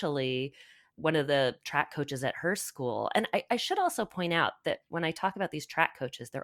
eventually, one of the track coaches at her school. And I, I, should also point out that when I talk about these track coaches, they're